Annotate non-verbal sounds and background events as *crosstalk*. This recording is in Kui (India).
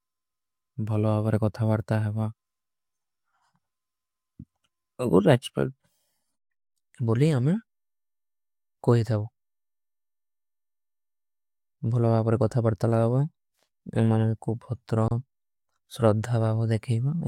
ଭଲୋ ଆପରେ କଥା ବାରତା ହୈବା *hesitation* ରେକ୍ସ୍ପେଟ। ଚୋଚୋ ମାନ୍ଯତା ରେକ୍ସ୍ପେଟ ମୁଝେ କୁଛ